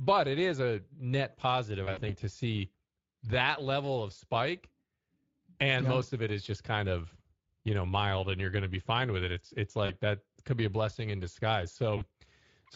but it is a net positive i think to see that level of spike and yeah. most of it is just kind of you know mild and you're going to be fine with it it's it's like that could be a blessing in disguise so so